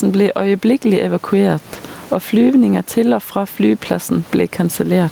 ble øyeblikkelig evakuert, og flyvninger til og fra flyplassen ble kansellert.